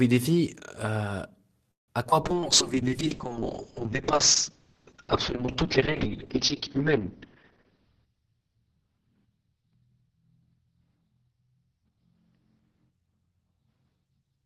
des vies, euh, à quoi bon sauver des vies quand on dépasse absolument toutes les règles éthiques humaines